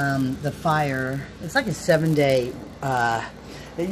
um, the fire. It's like a seven-day... Uh, it